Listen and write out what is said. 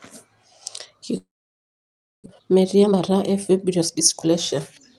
metii embaata eFibrous dysplasia.